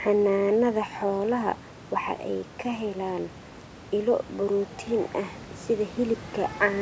Xanaanada xoolaha waxa ay ka helaan ilo borotiin ah sida hilibka,